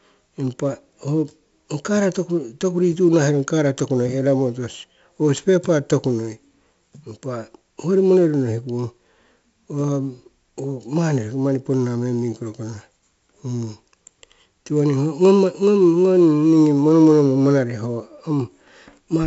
impa ong kara toku rituyu nahaherong ong kara tokunoi ela motors ki or spare part tokunoi, impa hoyori monoiro nohikung owo mani roki mani ponna meng mingkoro kono. Ngom ningi monomonomo manare ho moni